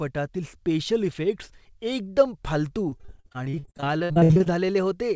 चित्रपटातील special effects एकदम फालतू आणि कालबाह्य झालेले होते.